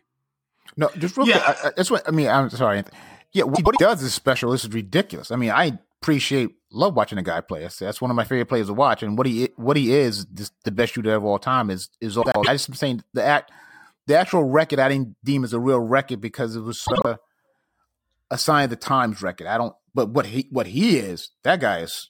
No, just real yeah. quick. I, that's what I mean. I'm sorry. Yeah, what he does is special. This is ridiculous. I mean, I appreciate love watching a guy play. That's, that's one of my favorite players to watch. And what he what he is, just the best shooter of all time is is all that. I just am saying the act the actual record I didn't deem as a real record because it was sort of a sign of the times record. I don't but what he what he is, that guy is